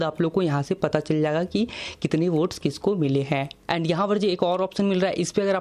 आप लोग को यहाँ से पता चल जाएगा कि कितने वोट्स किसको मिले हैं एंड यहाँ पर जो एक और ऑप्शन मिल रहा है इस पर अगर